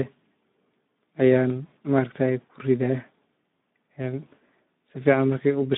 ayaan kuridha en sifican markey